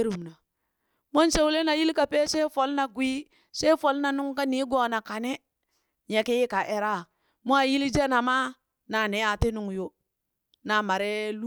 ɓerumna, mon sheulena yili kapee she folna gwii she folna nungka niigoona kane, nyekii ka era mwaa yili jena maa, naa neyaa ti nung yo naa mare